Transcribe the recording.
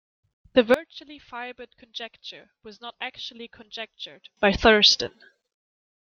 The virtually fibered conjecture was not actually conjectured by Thurston.